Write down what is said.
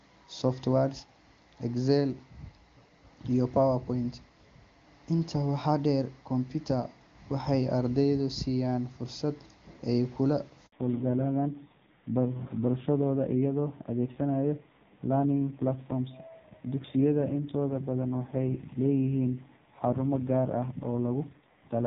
Word, Excel, iyo PowerPoint. Intaa waxaa dheer, computers waxay ardayda siiyaan fursad ay kula falgalaan barayaashooda iyagoo adeegsanaya e-learning platforms. Dugsiyada intooda badan waxay leeyihiin xarumo gaar ah oo loogu